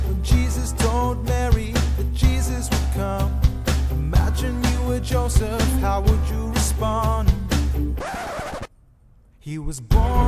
when Jesus told Mary that Jesus would come. Imagine you were Joseph, how would you respond? He was born